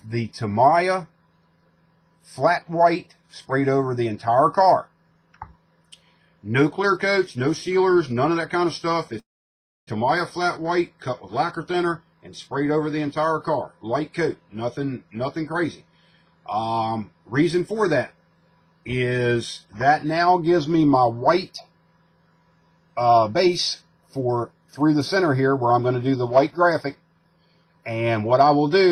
the Tamiya flat white sprayed over the entire car. No clear coats, no sealers, none of that kind of stuff. It's Tamiya flat white cut with lacquer thinner and sprayed over the entire car. Light coat, nothing, nothing crazy. Um, reason for that, is that now gives me my white uh, base for through the center here where I'm going to do the white graphic. And what I will do